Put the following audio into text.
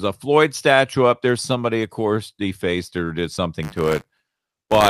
a Floyd statue up there. Somebody, of course, defaced or did something to it. But